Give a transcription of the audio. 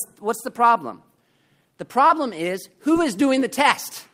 what's the problem? The problem is who is doing the test?